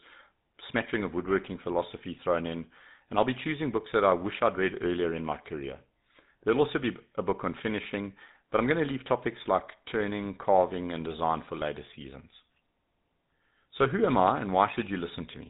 smattering of woodworking philosophy thrown in, and I'll be choosing books that I wish I'd read earlier in my career. There'll also be a book on finishing, but I'm going to leave topics like turning, carving, and design for later seasons. So, who am I and why should you listen to me?